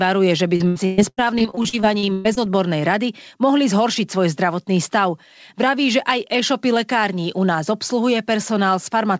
varuje, že by sme si nesprávnym užívaním bezodbornej rady mohli zhoršiť svoj zdravotný stav. Vraví, že aj e-shopy lekární u nás obsluhuje personál s